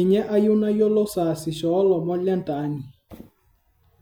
ninye ayieu nayiolou sasisho oolomon lentaani